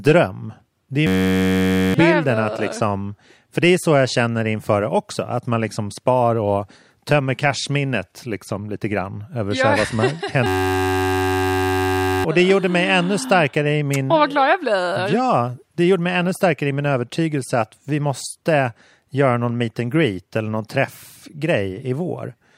dröm. Det är målbilden att liksom... För det är så jag känner inför det också. Att man liksom spar och tömmer cashminnet liksom, lite grann över ja. vad som har hänt och det gjorde mig ännu starkare i min... Åh, vad glad jag blir! Ja, det gjorde mig ännu starkare i min övertygelse att vi måste göra någon meet and greet eller någon träffgrej i vår.